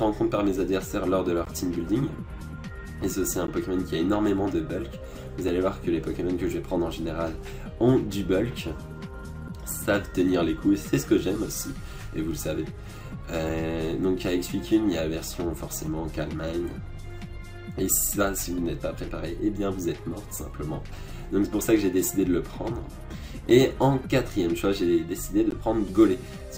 en compte par mes adversaires lors de leur team building. Et c'est aussi un Pokémon qui a énormément de bulk. Vous allez voir que les Pokémon que je vais prendre en général ont du bulk, savent tenir les coups, et c'est ce que j'aime aussi, et vous le savez. Euh, donc à xp il y a la version forcément Calmine. Et ça, si vous n'êtes pas préparé, eh bien vous êtes morte simplement. Donc c'est pour ça que j'ai décidé de le prendre. Et en quatrième choix, j'ai décidé de prendre Golé, parce